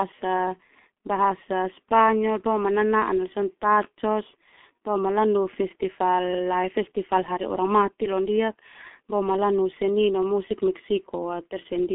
bahasa Spanyol nanaan sona tacos lanu festival hari orang mati boema lanu seni no musik Meksiko tersendiri.